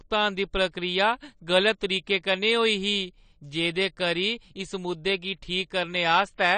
भुगतान दी प्रक्रिया गलत तरीके कन्नै होई ही, जेह्दे करी इस मुद्दे गी ठीक करने आस्तै